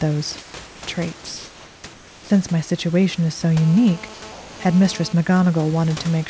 those traits. Since my situation is so unique, Headmistress McGonagall wanted to make